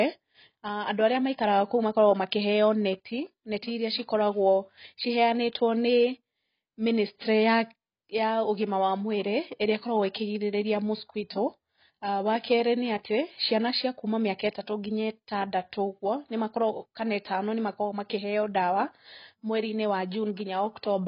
andũ arĩa maikaraga kũu makoragawo makĩheo neti, neti iria cikoragwo ciheanĩtwo nĩ mĩnĩstrĩ ya ũgima wa mwĩrĩ ĩrĩa ĩkoragwo ĩkĩgirĩrĩria mosquito, wa kerĩ nĩ atĩ, ciana cia kuuma mĩaka ĩtatũ nginya ĩtandatũ ũguo ka ĩtano nĩ makoragwo makĩheo ndawa mweri-inĩ wa June nginya October,